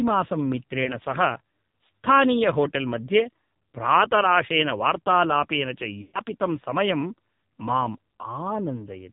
प्रतिमासं मित्रेण सह स्थानीयहोटेल् मध्ये प्रातराशेन वार्तालापेन च यापितं समयं माम् आनन्दयति।